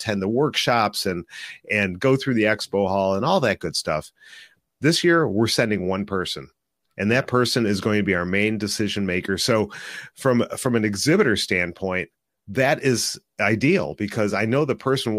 attend the workshops and and go through the expo hall and all that good stuff this year we're sending one person and that person is going to be our main decision maker so from from an exhibitor standpoint that is ideal because I know the person